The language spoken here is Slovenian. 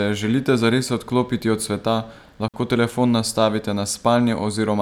želite zares odklopiti od sveta, lahko telefon nastavite na spalni oziroma